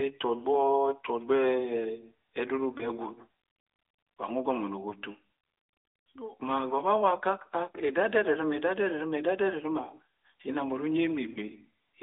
ẹtọgbọedudu gwud wange ugọmọ unugo utu. Ma agọbọ awa ẹdada ẹrɨrɨma, ẹdada ẹrɨrɨma, ẹdada ẹrɨrɨma, inam utu unyi emo igbei